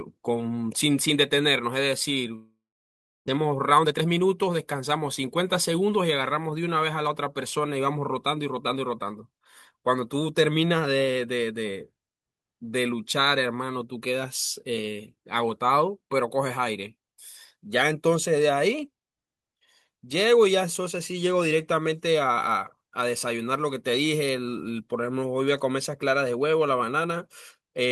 con, sin, sin detenernos, es decir, hacemos round de 3 minutos, descansamos 50 segundos y agarramos de una vez a la otra persona y vamos rotando y rotando y rotando. Cuando tú terminas de, de, de, de luchar, hermano, tú quedas eh, agotado, pero coges aire. Ya entonces de ahí... Llego y ya entonces sí llego directamente a, a- a desayunar lo que te dije. el- por ejemplo, hoy voy a comer esas claras de huevo, la banana, eh,